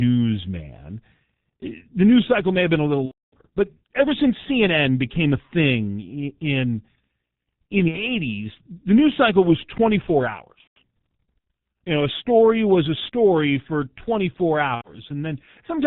newsman, eh, the news cycle may have been a little But ever since CNN became a thing in in 80s, the news cycle was 24 hours. You know, a story was a story for 24 hours, and then sometimes